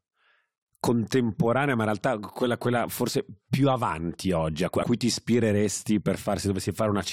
contemporanea, ma in realtà quella, quella, forse più avanti oggi, a, cui ti ispireresti per far, se dovessi fare una